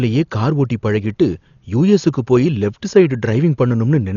car ஓட்டி பழகிட்டு யூஎஸ்ஸுக்கு போயி லெஃப்ட் சைடு டிரைவிங் பண்ணனும்னு